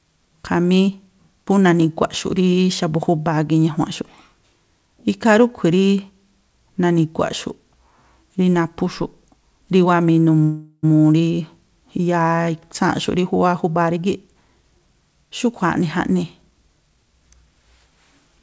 khamí phú nani̱gua̱ꞌxu̱ꞌ rí xa̱bu̱ júba̱a gii̱ꞌ ñajuanꞌxu̱ꞌ. Ikhaa rúꞌkhui̱ rí nani̱gua̱ꞌxu̱ rí naphú xu̱ꞌ, rí wáa̱ minumuu rí i̱ya̱a tsáa̱nꞌxu̱ rí júwá júba̱a rígíꞌ. Xúꞌkhui̱ aꞌni jaꞌnii.